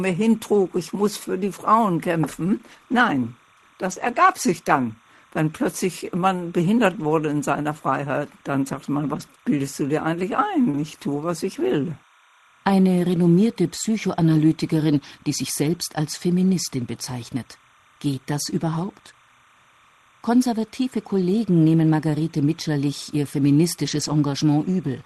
mir hintrug, ich muss für die Frauen kämpfen, nein, das ergab sich dann. Wenn plötzlich man behindert wurde in seiner Freiheit, dann sagt man, was bildest du dir eigentlich ein? Ich tue, was ich will. Eine renommierte Psychoanalytikerin, die sich selbst als Feministin bezeichnet. Geht das überhaupt? Konservative Kollegen nehmen Margarete Mitscherlich ihr feministisches Engagement übel.